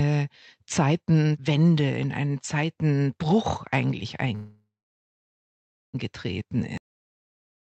Zeitenwende, in einen Zeitenbruch eigentlich eingetreten ist.